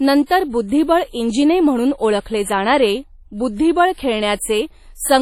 नंतर बुद्धिबळ इंजिने म्हणून ओळखले जाणारे, बुद्धिबळ खेळण्याचे